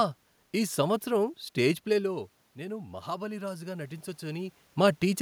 ఈ సంవత్సరం స్టేజ్ ప్లేలో నేను మహాబలి రాజుగా నటించొచ్చని మా టీచర్